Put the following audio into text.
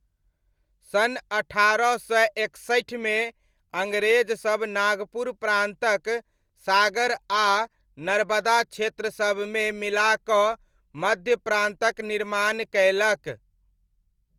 सन् अट्ठारह सय एकसठिमे अङ्ग्रेजसब नागपुर प्रान्तक सागर आ नर्बदा क्षेत्रसबमे मिलाकऽ मध्य प्रान्तक निर्माण कयलक।